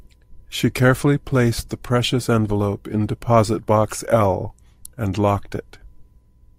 She carefully placed the precious envelope in deposit box L and locked it.